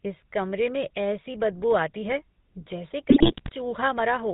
इस कमरे में ऐसी बदबू आती है जैसे कहीं चूहा मरा हो।